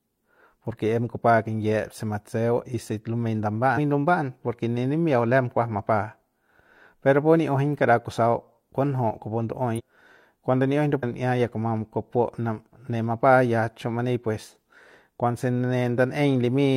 porke em kupa kinyiep se matseu y se lumey nda'ba'an kujuy lumba'an porke ne nimiau lem kuas mapa per rapu ni'iujuñ kara kusau kunju kupu ndu'uey kuando ni'iujuñ nan'ia kuma kupup nap ne mapa ya chu many pues kuanse ne ndanꞌeiñ limy